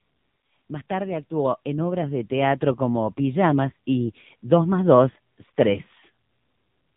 Más tarde actuó en obras de teatro como: "Pijamas" y "Dos más dos... stress".